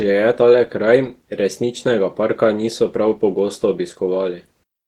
že je tale kraj, resničnega parka niso prav pogosto obiskovali.